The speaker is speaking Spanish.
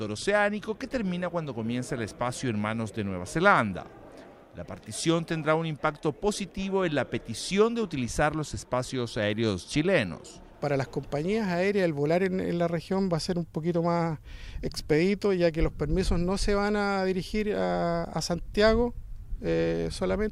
oceánico que termina cuando comienza el espacio en manos de Nueva Zelanda. La partición tendrá un impacto positivo en la petición de utilizar los espacios aéreos chilenos para las compañías aéreas el volar en, la región va a ser un poquito más expedito, ya que los permisos no se van a dirigir a, Santiago eh, solamente,